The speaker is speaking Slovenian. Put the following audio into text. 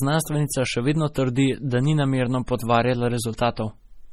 znanstvenica še vedno trdi, da ni namerno potvarjala rezultatov.